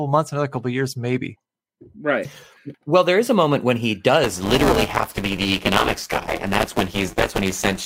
months, another couple years, maybe. Right. Well, there is a moment when he does literally have to be the economics guy, and that's when he's that's when he's sent